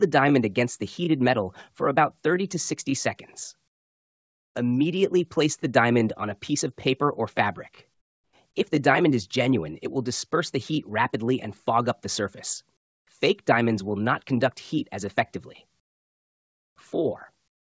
the diamond against the heated metal for about 30 to 60 seconds. Immediately place the diamond on a piece of paper or fabric. If the diamond is genuine, it will disperse the heat rapidly and fog up the surface. Fake diamonds will not conduct heat as effectively. 4.